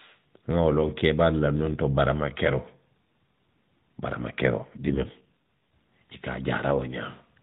Nŋa wo loŋ keebaalu la nuŋ to, barama keroo. barama keroo, dimiŋo. i ka a jaara wo ňaama.